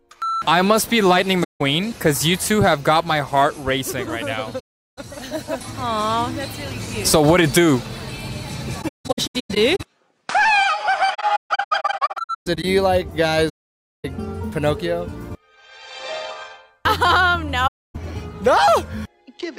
I must be Lightning McQueen because you two have got my heart racing right now. that's really cute. So what it do? What should you do? So do you like guys Pinocchio? Um, no. No? Give